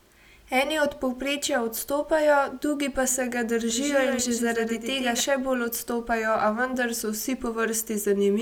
Eni od povprečja odstopajo, dugi pa se ga držijo in že zaradi tega še bolj odstopajo, a vendar so vsi po vrsti zanimivi